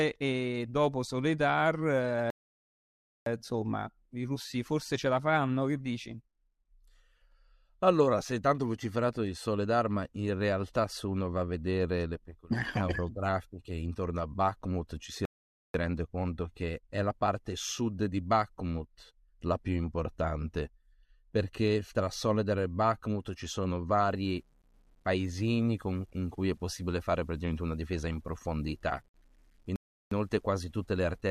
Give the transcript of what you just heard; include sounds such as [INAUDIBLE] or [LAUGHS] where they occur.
e dopo Soledar, eh, insomma, i russi forse ce la fanno, che dici? Allora, sei tanto vociferato di Soledar, ma in realtà se uno va a vedere le peculiarità [LAUGHS] orografiche intorno a Bakhmut ci si rende conto che è la parte sud di Bakhmut la più importante, perché tra Soledar e Bakhmut ci sono vari paesini con, in cui è possibile fare praticamente una difesa in profondità Inoltre quasi tutte le arterie